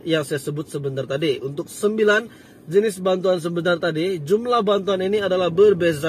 yang saya sebut sebentar tadi. Untuk 9 jenis bantuan sebentar tadi, jumlah bantuan ini adalah berbeza-beza.